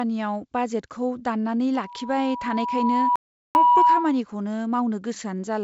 कम्पानियाव बाजेटखौ दान्नानै लाखिबाय थानायखायनो रावबो खामानिखौनो मावनो गोसोआनो जाला।